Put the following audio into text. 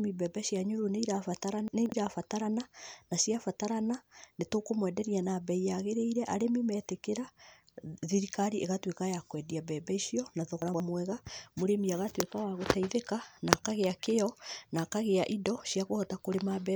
rĩu mbembe cianyu nĩ irabatara nĩ irabatarana , na cia batarana nĩtũkũmwenderia na mbei yagĩrĩire , arĩmi metĩkĩra thirikari ĩgatwĩka ya kwendia mbembe icio na thogora mwega, mũrĩmi agatwĩka wa gũteithĩka na akagĩa kĩo , na akagia indo cia kũhota kũrĩma